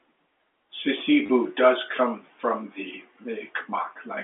Sissiboo does come from the Mi'kmaq